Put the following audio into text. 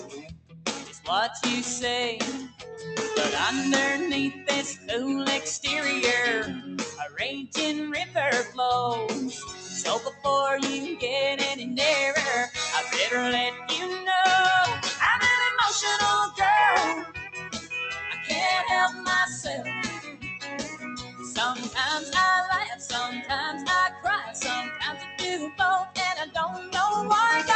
what you say